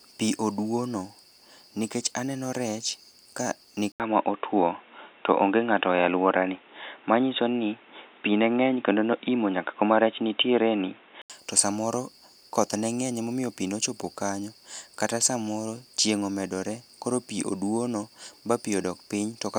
pi odwono nikech aneno rech ka ni kama otwo to onge ng'ato e alworani manyiso ni pi ne ng'eny kendo noimo nyaka kuma rech nitiere ni to samoro koth ne ng'eny emomiyo pi nochopo kanyo kata samoro chieng' omedore koro pi oduono ba pi odok piny to